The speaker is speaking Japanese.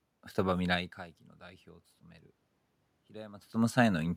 双葉未来会議の代表を務める平山努さんへのイン